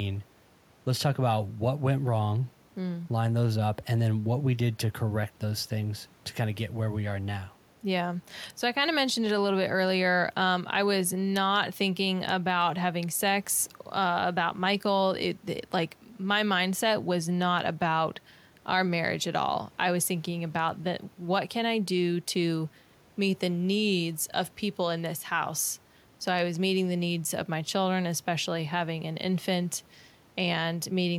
let's talk about what went wrong mm. line those up, and then what we did to correct those things to kind of get where we are now. Yeah. So I kind of mentioned it a little bit earlier. Um, I was not thinking about having sex, uh, about Michael. It, it, like my mindset was not about our marriage at all. I was thinking about that. What can I do to meet the needs of people in this house? So I was meeting the needs of my children, especially having an infant and meeting